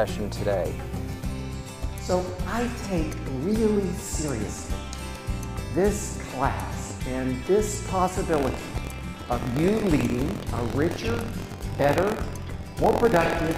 profession today. So I take really seriously this class and this possibility of you leading a richer, better, more productive,